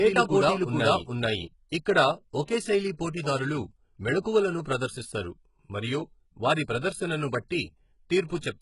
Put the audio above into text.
కేటా పోటీలు కూడా ఉన్నాయి, ఇక్కడ ఒకే శైలి పోటీదారులు మెళుకువలను ప్రదర్శిస్తారు మరియు వారి ప్రదర్శనను బట్టి తీర్పు